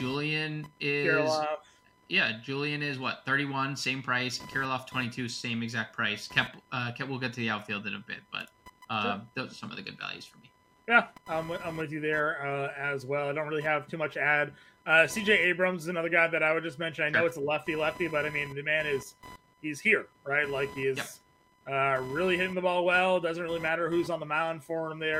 Julien is yeah Julien is what thirty one, same price. Kirilloff twenty two, same exact price. Kept. uh, we'll get to the outfield in a bit, but sure. Um, those are some of the good values for me. Yeah, I'm, I'm with you there uh, as well. I don't really have too much to add. Uh, CJ Abrams is another guy that I would just mention. I know it's a lefty lefty, but I mean, the man is he's here, right? Like he is uh, really hitting the ball well. Doesn't really matter who's on the mound for him there.